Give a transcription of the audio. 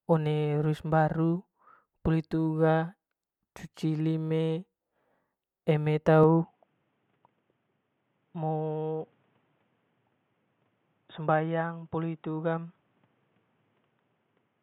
one ruis mbaru puli hittu ga cuci lime eme tau mao sembayang poli hitu ga